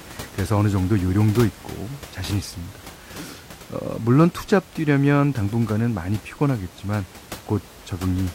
그래서 어느 정도 요령도 있고 자신 있습니다. 어, 물론 투잡 뛰려면 당분간은 많이 피곤하겠지만 곧 적응이